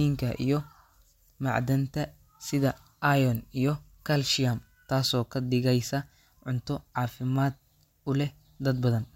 iyo macdanta sida iron iyo calcium, taasoo ka dhigaysa cunto caafimaad u leh dad badan.